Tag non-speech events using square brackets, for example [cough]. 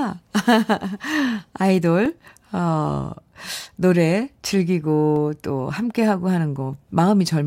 [laughs] 아이돌, 어, 노래 즐기고 또 함께하고 하는 거, 마음이 젊은